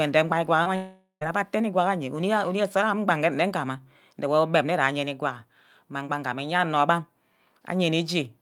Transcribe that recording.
ndembe igwaha abbe attene igwa aye unick nsort ama mbange nne gama nduwor ugbem nne ja ayeni igwaha mmang gba gama eyenor gba ayene eje